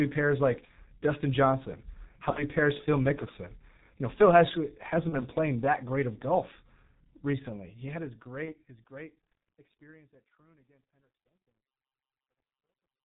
he pairs like Dustin Johnson, how pairs Phil Mickelson. You know, Phil has, hasn't playing that great of golf recently. He had his great his great experience at Troon against Henrik Stenson, but has Phil done